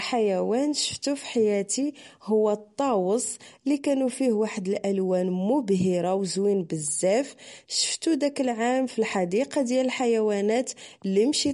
حيوان شفتو فحياتي هو الطوس لي كانو فيه واحد الألوان مبهرة أو زوينة بزاف شفتو داك العام فالحديقة ديال الحيونات لي مشيت